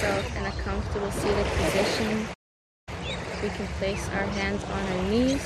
yourself in a comfortable seated position. We can place our hands on our knees